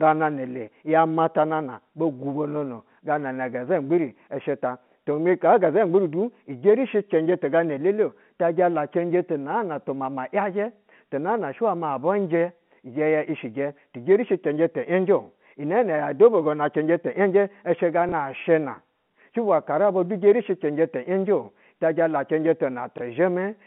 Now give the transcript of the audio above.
nda na nale, ya mata nana, bo gubo nono. Gana inɛ gɛzɛmbiri ishɛ ta. Tuni gɛzɛmbiri du ijerishi cɛnjɛ tu gana lele-o tajala cɛnjɛ tu naa na tu ma’ yajɛ naa na shɛ wɛ ma abu njɛ izhɛ y ishiji ejerishi cɛnjɛ ti yɛnjɛ-o. Nɛɛnɛ yo dobogo nacɛnjɛ tɛ yɛnjɛ shɛ gana ashina shi bwo akaraba du jerishi cɛnjɛ tɛ yɛnjɛ-o, ta jala cɛnjɛ tuna tɛzhɛmɛ